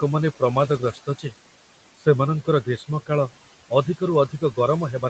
ଲୋକମାନେ ପ୍ରମାଦଗ୍ରସ୍ତ ଯେ ସେମାନଙ୍କର ଗ୍ରୀଷ୍ମ କାଳ ଅଧିକରୁ ଅଧିକ ଗରମ ହେବାରେ